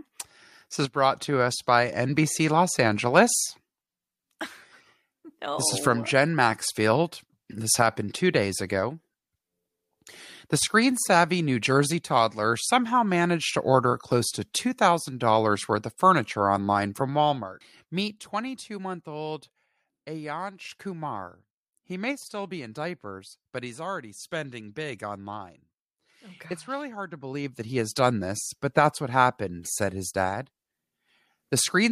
This is brought to us by NBC Los Angeles. no. This is from Jen Maxfield. This happened two days ago. The screen savvy New Jersey toddler somehow managed to order close to $2,000 worth of furniture online from Walmart. Meet 22 month old Ayanch Kumar. He may still be in diapers, but he's already spending big online. Oh, it's really hard to believe that he has done this, but that's what happened, said his dad. The screen